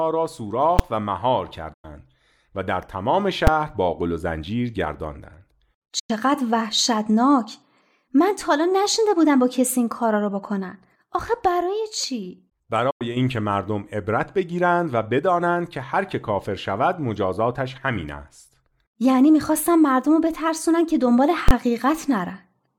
را سوراخ و مهار کردند و در تمام شهر با و زنجیر گرداندند چقدر وحشتناک من تالا نشنده بودم با کسی این کارا رو بکنن آخه برای چی برای اینکه مردم عبرت بگیرند و بدانند که هر که کافر شود مجازاتش همین است یعنی میخواستم مردم رو بترسونن که دنبال حقیقت نرن